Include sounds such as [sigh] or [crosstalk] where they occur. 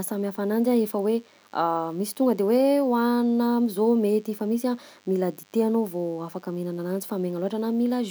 mahasamy hafa ananjy a efa hoe [hesitation] misy tonga de hohanina am'zao mety, fa misy a mila dite anao vao afaka mihinana ananjy fa maigna loatra na mila